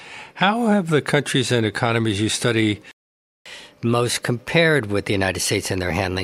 How have the countries and economies you study most compared with the United States in their handling